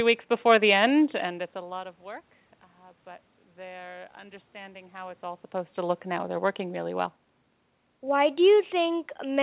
weeks before the end, and it's a lot of work. Uh, but they're understanding how it's all supposed to look now. They're working really well. Why do you think